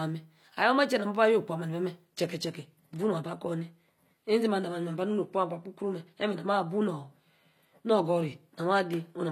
ayor ma che ne-bua ba ayo-okpo ameh che-che ibu nor aba korni ezi mande, mba awu no-okpo-eh-agba-kpo-kporu meh, emeh nam aba bua noh nor-ogori, na ma ade oh nama